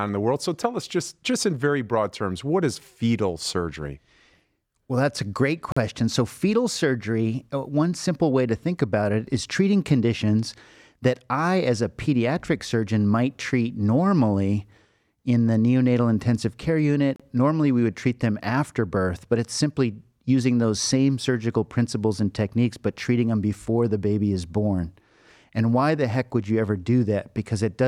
on in the world. So tell us just just in very broad terms, what is fetal surgery? Well, that's a great question. So, fetal surgery, uh, one simple way to think about it is treating conditions that I, as a pediatric surgeon, might treat normally in the neonatal intensive care unit. Normally, we would treat them after birth, but it's simply using those same surgical principles and techniques, but treating them before the baby is born. And why the heck would you ever do that? Because it